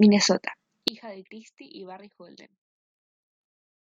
Minnesota, hija de Kristi y Barry Holden.